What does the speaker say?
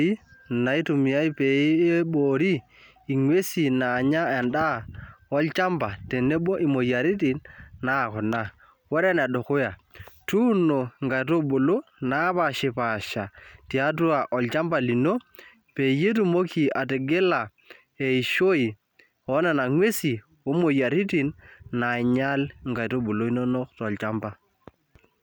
naitumiyai pee ibori inguesin naanya endaa olchamba tenebo imoyiaritin, kuna, wore ene dukuya. Tuuno inkaitubulu napashpaasha tiatua olchamba lino peyie itumoki atigila eishoi ooniana ngwesin, oomoyiaritin nainyial inkaitubulu inonok tolchamba.